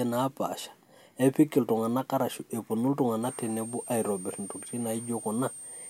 napaasha, kepik iltung'anak arashu eponu iltung'anak tenebo aitobir intokiting naijo kuna,